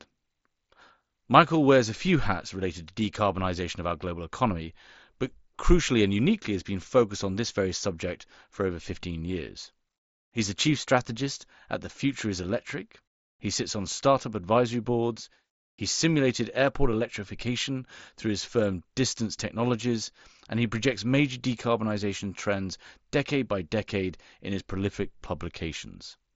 Michael wears a few hats related to decarbonisation of our global economy, but crucially and uniquely has been focused on this very subject for over 15 years. He's the chief strategist at The Future is Electric, he sits on startup advisory boards. He simulated airport electrification through his firm Distance Technologies, and he projects major decarbonisation trends decade by decade in his prolific publications.